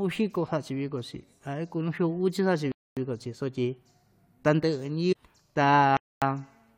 uxiko sa'a‑chi viko‑chi a ikuu nu uxiko uchi sa'a‑chi viko‑chi sotyi tandɨ'ɨ ñiyɨvɨ ta